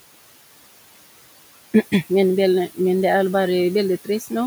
men velne Men det er bare veldig trist nå.